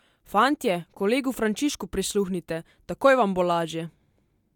Fantje, kolegu Frančišku prisluhnite, takoj vam bo lažje!